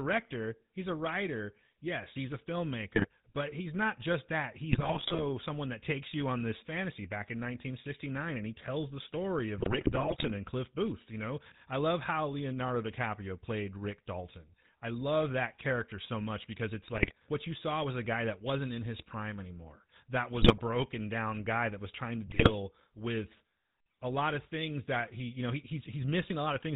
director, he's a writer, yes, he's a filmmaker, but he's not just that. He's also someone that takes you on this fantasy back in 1969 and he tells the story of Rick Dalton and Cliff Booth, you know. I love how Leonardo DiCaprio played Rick Dalton. I love that character so much because it's like what you saw was a guy that wasn't in his prime anymore. That was a broken down guy that was trying to deal with a lot of things that he, you know, he, he's he's missing a lot of things